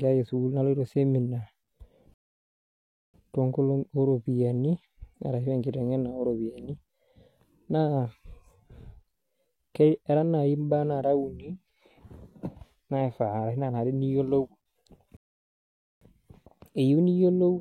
enkerai esukuul naloito semina ooropiyiani arashu enkitengena ooropiyiani. Naa era naai imbaa nara uni, naanare niyielou. Eyieu niyiolou